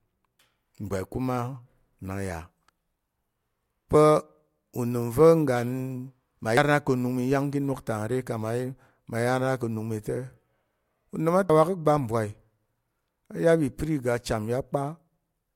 mbwai kuma nna yà pa̱ unəm va̱ ngga n ma yar na ka̱ nung n yang ki inok ta n re kang ma yar na ka̱ nung mi te, unəm a wa ka̱ ngba mbwai. A yap ipəri iga acham yap kpa